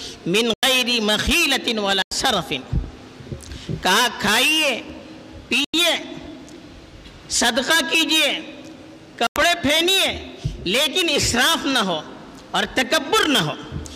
मिन गैरी मखीलतिन सरफिन कहा खाइए पिए सदका कीजिए कपड़े फेनिए लेकिन इसराफ ना हो और तकबर ना हो